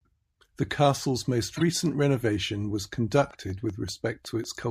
The castle's most recent renovation was conducted with respect to its